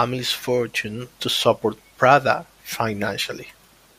family's fortune to support "Pravda" financially.